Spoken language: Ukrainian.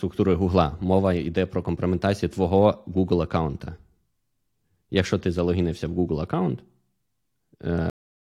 інфраструктури Google. Мова йде про компрометацію твого Google аккаунта. Якщо ти залогінився в Google аккаунт е,